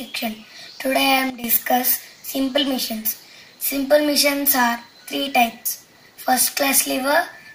section. Today I am discuss simple missions. Simple missions are three types. First class lever,